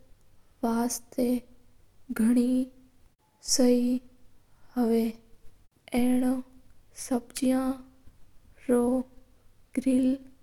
वास्ता गणी हवा एना सब्जेया रो ग्रिल